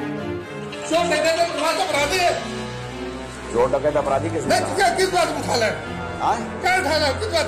अपराधी किस बात क्या किस बात उठा ले हाँ? क्या उठा ले किस बात